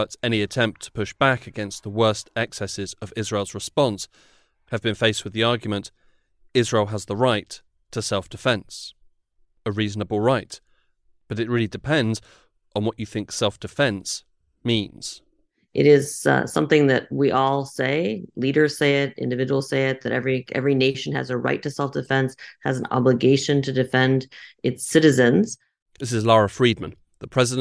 But any attempt to push back against the worst excesses of Israel's response have been faced with the argument Israel has the right to self defense. A reasonable right. But it really depends on what you think self defense means it is uh, something that we all say leaders say it individuals say it that every every nation has a right to self-defense has an obligation to defend its citizens this is lara friedman the president